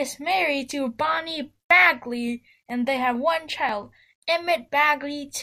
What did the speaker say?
is married to Bonnie Bagley and they have one child, Emmet Bagley